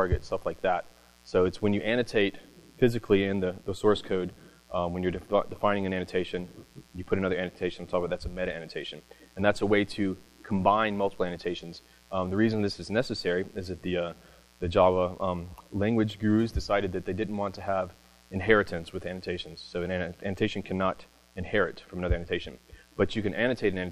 target, stuff like that. So it's when you annotate physically in the, the source code, um, when you're def defining an annotation, you put another annotation on top of it. That's a meta annotation. And that's a way to combine multiple annotations. Um, the reason this is necessary is that the, uh, the Java um, language gurus decided that they didn't want to have inheritance with annotations. So an an annotation cannot inherit from another annotation. But you can annotate an